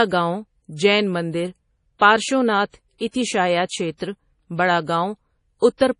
گاون جین مندر 'پارشوناتھ اتیشایا چھیتر'، بڑا گاون، اتر